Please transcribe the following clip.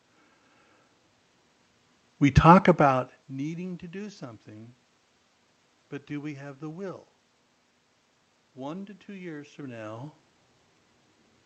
We talk about needing to do something, but do we have the will? One to two years from now,